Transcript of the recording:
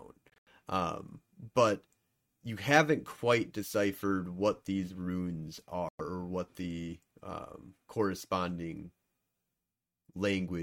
um, but you haven't quite deciphered what these runes are or what the um, corresponding language